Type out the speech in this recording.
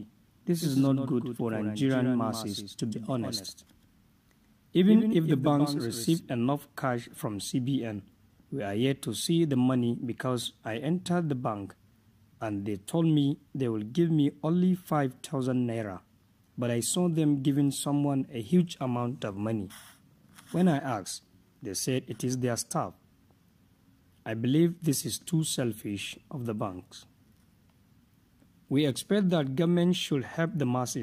This is not good for Nigerian masses, to be honest. Even if the banks receive enough cash from CBN, we are yet to see the money because I entered the bank and they told me they will give me only 5,000 naira. But I saw them giving someone a huge amount of money. When I asked, they said it is their staff. I believe this is too selfish of the banks. We expect that government should help the masses,